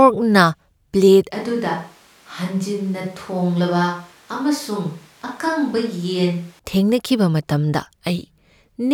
ꯐꯣꯔꯛꯅ plate ꯑꯗꯨꯗ ꯍꯦꯟꯖꯤꯟꯅ ꯊꯣꯡꯂꯕ ꯑꯃꯁꯨꯡ ꯑꯀꯪꯕ ꯌꯦꯟ ꯊꯦꯡꯅꯈꯤꯕ ꯃꯇꯝꯗ ꯑꯩ